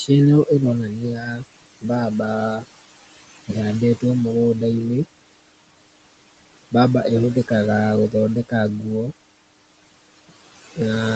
ĩno ĩronania mbamba ĩhandĩtwo mũgũnda-inĩ, mbamba ĩhũthĩkaga gũthondeka nguo,